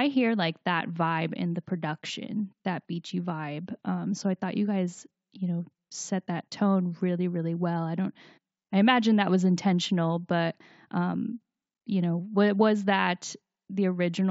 hear like that vibe in the production, that beachy vibe. Um, so I thought you guys, you know, set that tone really, really well. I don't, I imagine that was intentional, but, um, you know, what was that the original